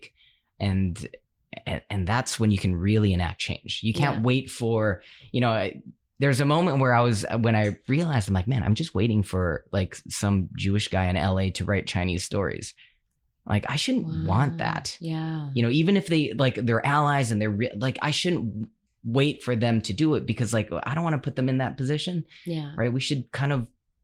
And and, and that's when you can really enact change. You can't yeah. wait for, you know, there's a moment where I was when I realized I'm like, man, I'm just waiting for like some Jewish guy in LA to write Chinese stories. Like I shouldn't wow. want that. Yeah. You know, even if they like they're allies and they're re- like I shouldn't wait for them to do it because like I don't want to put them in that position. Yeah. Right? We should kind of